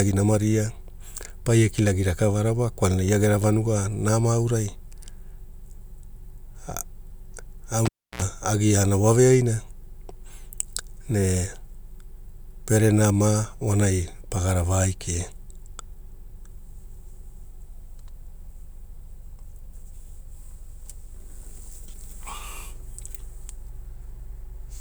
namaria paie kilagi rakavara wa kwalana ia gera vanuga nama aurai auna agiana waveaina ne pere nama wanai pagara va aikia